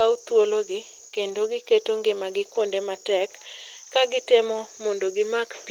kao thuologi kendo giketo ngimagi kuonde matek ka gitemo mondo gimak